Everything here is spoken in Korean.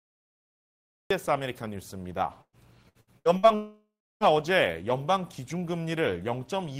KBS 아메리칸 뉴스입니다. 연방준비제도가 어제 연방 기준금리를